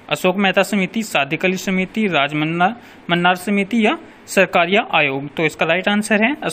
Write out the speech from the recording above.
अशोक मेहता समिति सादिक अली समिति राज मन्नार समिति या सरकारिया आयोग तो इसका राइट आंसर है